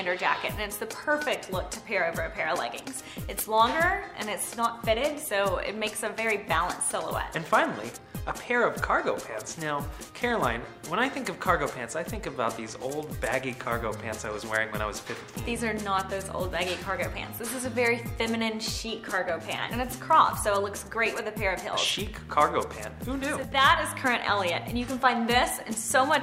jacket, and it's the perfect look to pair over a pair of leggings. It's longer and it's not fitted, so it makes a very balanced silhouette. And finally, a pair of cargo pants. Now, Caroline, when I think of cargo pants, I think about these old baggy cargo pants I was wearing when I was 15. These are not those old baggy cargo pants. This is a very feminine chic cargo pant and it's cropped, so it looks great with a pair of heels. chic cargo pant, who knew? So that is Current Elliott and you can find this and so much